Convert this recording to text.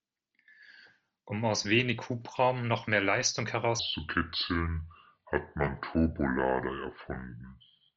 Um aus wenig Hubraum noch mehr Leistung herauszukitzeln, hat man Turbolader erfunden.